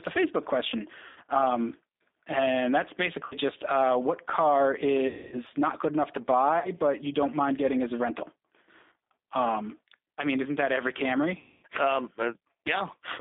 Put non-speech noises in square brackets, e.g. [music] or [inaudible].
the Facebook question. Um, and that's basically just uh, what car is not good enough to buy, but you don't mind getting as a rental. Um, I mean, isn't that every Camry? Um, uh, yeah, [laughs]